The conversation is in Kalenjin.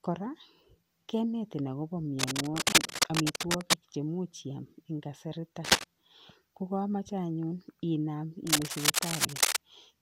kora kenetin akopo amitwokik chemuch iboishe eng kasariton. Ko kamoche anyun inam iwe sipitali